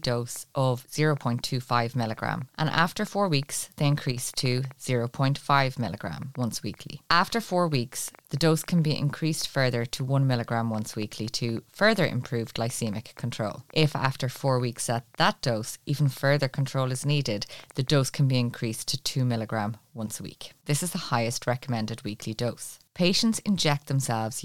dose of 0.25 milligram, and after four weeks, they increase to 0.5 milligram once weekly. After four weeks, the dose can be increased further to 1 milligram once weekly to further improve glycemic control. If after 4 weeks at that dose even further control is needed, the dose can be increased to 2 milligram once a week. This is the highest recommended weekly dose. Patients inject themselves